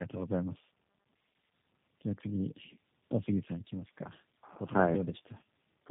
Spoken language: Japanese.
がとうございます。じゃあ次、お杉さんいきますか。今年どうでした、はい、そ